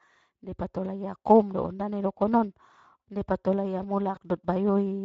inda ipatola ia koum do on da na idokon on inda ipatola ia mulak dot bayoi